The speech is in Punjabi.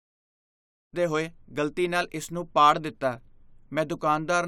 ਨੂੰ ਪਹਿਨ ਕੇ ਦੇਖਦੇ ਹੋਏ ਗਲਤੀ ਨਾਲ ਇਸ ਨੂੰ ਪਾੜ ਦਿੱਤਾ। ਮੈਂ ਦੁਕਾਨਦਾਰ